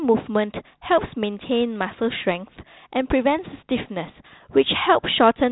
movement helps maintain muscle strength and prevents stiffness which help shorten